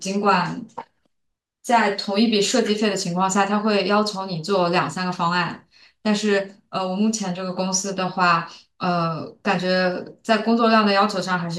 尽管在同一笔设计费的情况下，它会要求你做两三个方案，但是呃，我目前这个公司的话，呃，感觉在工作量的要求上还